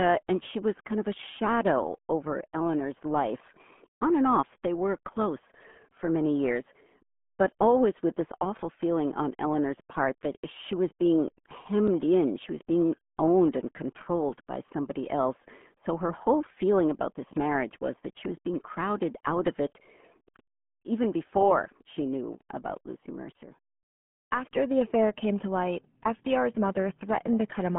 uh, and she was kind of a shadow over Eleanor's life. On and off, they were close for many years but always with this awful feeling on Eleanor's part that she was being hemmed in, she was being owned and controlled by somebody else. So her whole feeling about this marriage was that she was being crowded out of it even before she knew about Lucy Mercer. After the affair came to light, FDR's mother threatened to cut him